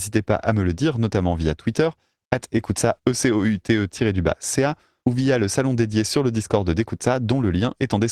n'hésitez pas à me le dire, notamment via Twitter, at ou via le salon dédié sur le Discord de ça, dont le lien est en